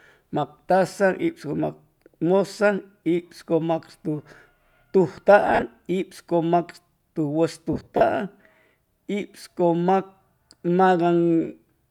mactasaan, ibscu macu musan, ibsu macu tujtaan, ibsu macu wustustaan, ibsu macu turugusta'an,